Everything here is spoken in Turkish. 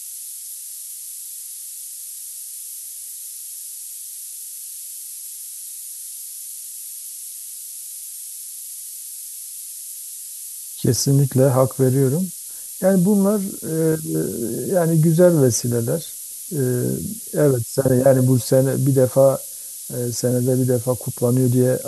Kesinlikle hak veriyorum. Yani bunlar e, yani güzel vesileler. E, evet sene yani bu sene bir defa e, senede bir defa kutlanıyor diye